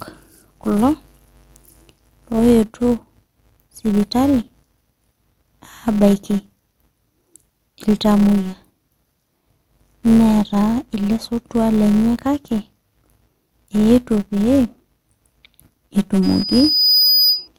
kulo loyetuo sipitali abaiki iltamoyia mee taa ilesotua lenye kake eetuo pee etumoki